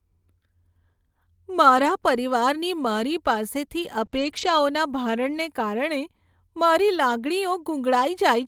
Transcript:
મારા પરિવારની મારી પાસેથી અપેક્ષાઓના ભારણને કારણે મારી લાગણીઓ ગૂંગળાઈ જાય